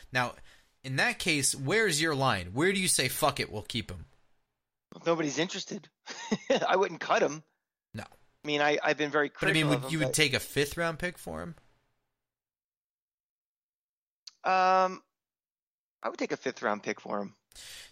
Now, in that case, where's your line? Where do you say fuck it? We'll keep him. Well, nobody's interested. I wouldn't cut him. No. I mean, I, I've been very critical. But I mean, would, him, you would take a fifth round pick for him? Um, I would take a fifth round pick for him.